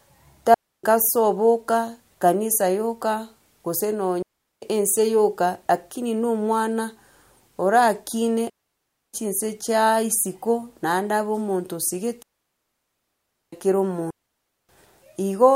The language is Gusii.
tari inka sobo oka kanisa yoka gose nonye ense yoka, lakini na omwana orakine chinse chia isiko naende abe omonto osigete kera omonto. Igo